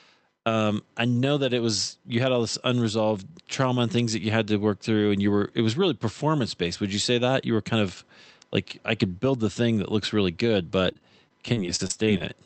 um, I know that it was you had all this unresolved trauma and things that you had to work through, and you were it was really performance based. Would you say that you were kind of like I could build the thing that looks really good, but can you sustain it?